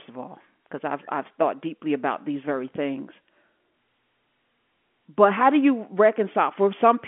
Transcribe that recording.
of all, because I've, I've thought deeply about these very things. But how do you reconcile for some